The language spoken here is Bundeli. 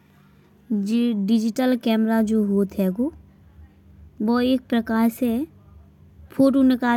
डिजिटल कैमरा जो होत हैंगो। वो एक प्रकार से फोटो निकालबे